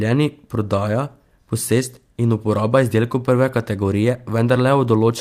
prodaja, posest in uporaba izdelkov prve kategorije, vendar le v določenem